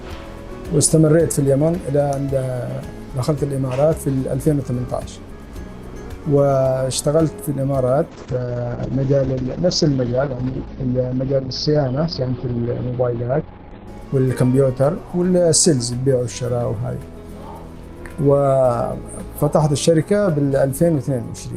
واستمريت في اليمن إلى أن دخلت الإمارات في 2018 واشتغلت في الامارات في مجال نفس المجال يعني مجال الصيانه صيانه الموبايلات والكمبيوتر والسيلز البيع والشراء وهاي وفتحت الشركه بال 2022